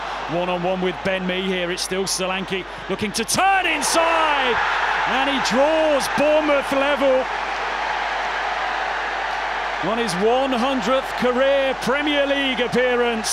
one on one with Ben Mee here. It's still Solanke looking to turn inside, and he draws Bournemouth level on his 100th career Premier League appearance.